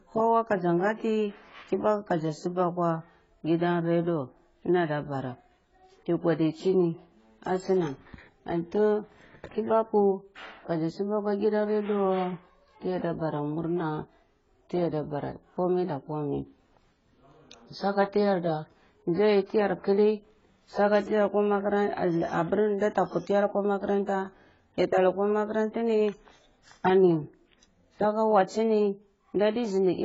kowa asi ganti kibaka ka zi subwa kwa gidan radio tha nda nda bara yi gudichini asuna anti kubaku kazi subwa akwa gidan radio tiyada bar murna tiyada bara komi da komai sake tiyarda nzai tyar kah sake tiyada mazar antha apir nda ta pu tyar akwa makaranta ani apur nda ta pu tyar akwa makaranta yi ta lokwa makaranta ni ani kagan wasi ni ndadi znda